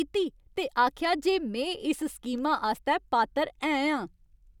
कीती ते आखेआ जे में इस स्कीमा आस्तै पात्तर है आं।